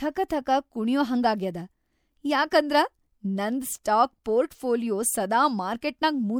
ಥಕಥಕ ಕುಣಿಯಹಂಗಾಗ್ಯಾದ ಯಾಕಂದ್ರ ನಂದ್ ಸ್ಟಾಕ್ ಪೋರ್ಟ್‌ಫೋಲಿಯೋ ಸದಾ ಮಾರ್ಕೆಟ್‌ನಾಗ್